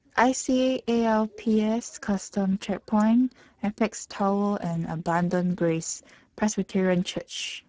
I C A A L P S Custom Checkpoint Apex Tower and Abundant Grace Presbyterian Church